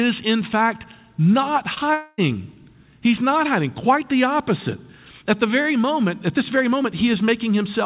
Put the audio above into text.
is, in fact, not hiding. He's not hiding, quite the opposite. At the very moment, at this very moment, he is making himself